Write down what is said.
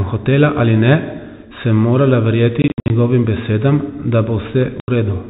hotela ali ne, sem morala verjeti njegovim besedam, da bo vse v redu.